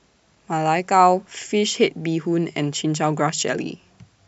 Ma Lai Gao Fish Head Bee Hoon and Chin Chow Grass Jelly